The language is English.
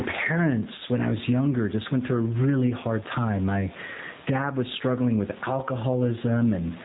parents, when I was younger, just went through a really hard time. My dad was struggling with alcoholism. And